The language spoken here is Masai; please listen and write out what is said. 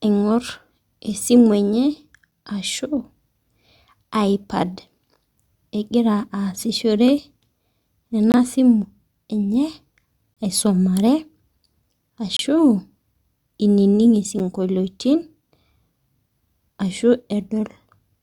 aing'or simu enye ashu iPad. Egira aasishore ena simu enye aisumare, arashu einining' isinkoliotin, ashu edol